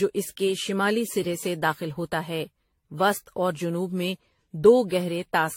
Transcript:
اس کے شمالی سرے سے داخل ہوتا ہے وسط اور جنوب میں دو گہرے طاس